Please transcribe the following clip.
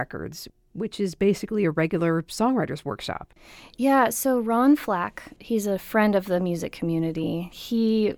Records, which is basically a regular songwriters workshop. Yeah, so Ron Flack, he's a friend of the music community. He